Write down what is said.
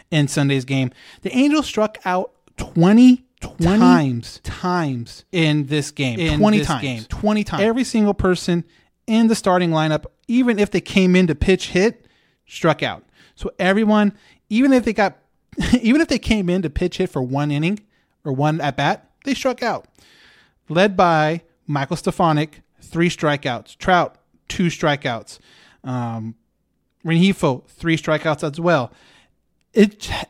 in Sunday's game. The Angels struck out 20 times in this game, 20 times. Every single person in the starting lineup, even if they came in to pitch hit, struck out. So everyone, even if they got even if they came in to pitch hit for one inning or one at bat, they struck out. Led by Michael Stefanic, three strikeouts. Trout, two strikeouts. Um, Rengifo, three strikeouts as well. It